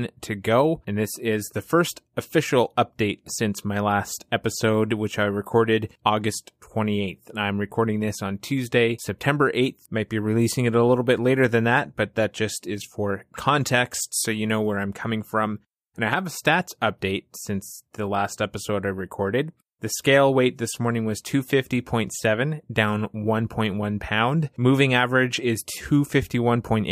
to go. And this is the first official update since my last episode, which I recorded August 28th. And I'm recording this on Tuesday, September 8th. Might be releasing it a little bit later than that, but that just is for context. So you know where I'm coming from. And I have a stats update since the last episode I recorded. The scale weight this morning was 250.7, down 1.1 pound. Moving average is 251.8,